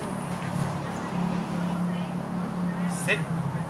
Sit.